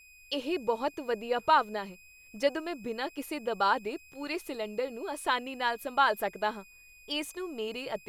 ਇਹ ਬਹੁਤ ਵਧੀਆ ਭਾਵਨਾ ਹੈ ਜਦੋਂ ਮੈਂ ਬਿਨਾਂ ਕਿਸੇ ਦਬਾਅ ਦੇ ਪੂਰੇ ਸਿਲੰਡਰ ਨੂੰ ਆਸਾਨੀ ਨਾਲ ਸੰਭਾਲ ਸਕਦਾ ਹਾਂ, ਇਸ ਨੂੰ ਮੇਰੇ ਅਤੇ